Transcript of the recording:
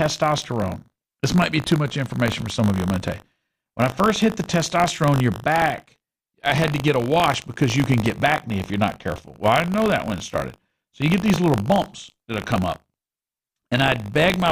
testosterone, this might be too much information for some of you. I'm going to tell you. When I first hit the testosterone, your back, I had to get a wash because you can get bacne if you're not careful. Well, I know that when it started. So you get these little bumps that'll come up. And I'd beg my